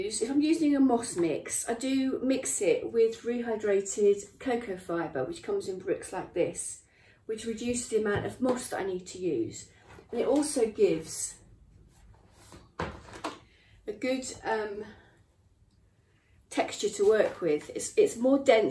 if I'm using a moss mix, I do mix it with rehydrated cocoa fibre, which comes in bricks like this, which reduces the amount of moss that I need to use. And it also gives a good um, texture to work with. It's, it's more dense